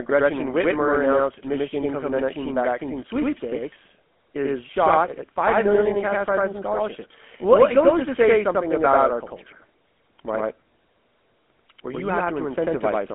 Gretchen Whitmer announced Michigan COVID 19 vaccine sweepstakes is shot at 5 million in cash prizes and scholarships. Well, it goes to say something about our culture, right? Where you have to incentivize